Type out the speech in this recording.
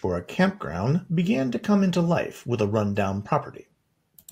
for a campground began to come into life with a run-down property.